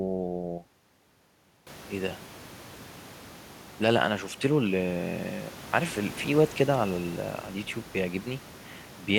ايه ده لا لا انا شفت له ال- عارف ال- في واد كده على ال- على اليوتيوب بيعجبني